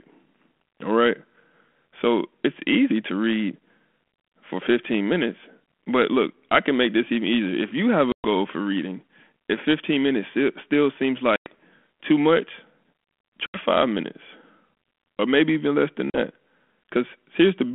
All right? So it's easy to read for 15 minutes. But look, I can make this even easier. If you have a goal for reading, if 15 minutes still seems like too much, try five minutes or maybe even less than that. Because here's the